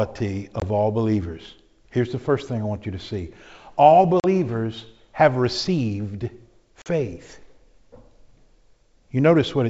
of all believers. Here's the first thing I want you to see all believers have received faith. You notice what